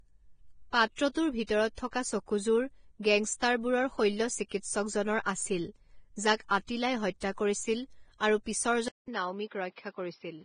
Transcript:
পাত্ৰটোৰ ভিতৰত থকা চকুযোৰ গেংষ্টাৰবোৰৰ শল্য চিকিৎসকজনৰ আছিল, যাক আটিলাই হত্যা কৰিছিল আৰু পিছৰজনে নাওমিক ৰক্ষা কৰিছিল।